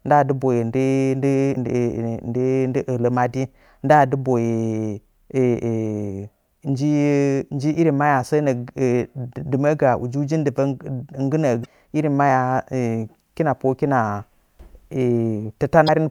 ndaa dɨ boye ndɨ ndɨ ndɨ ndɨ ələ madi ndaa dɨ boye nji nji irin mahyaa səə nəə dɨmə əga ujiujin divə nggɨ nəəgən irin mahyaa hɨkina pohə'ə hɨkina tɨtana ɓarin